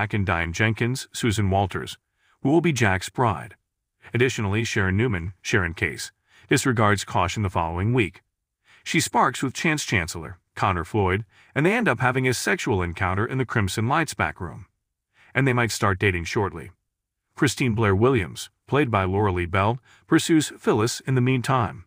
and Diane Jenkins, Susan Walters, who will be Jack's bride. Additionally, Sharon Newman, Sharon Case, disregards caution the following week. She sparks with Chance Chancellor, Connor Floyd, and they end up having a sexual encounter in the Crimson Lights back room. And they might start dating shortly. Christine Blair Williams, played by Lauralee Bell, pursues Phyllis in the meantime.